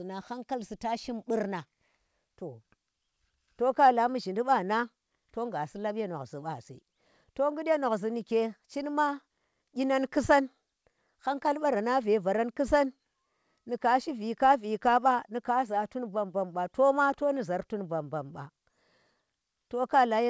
hankal si ta shim burna, to kaba mu zhi banang, to shim burna, to kala mu zhindi banang, to ngasi lab ye nozhzhiba si. to ghut ye naghzhi nike chinma kyinan kusan han kal barama ve varam kusan nika shi vika vika ba, nika zatun bam bam ba, to ma toni zhar tuu bambam ba. to kaba ye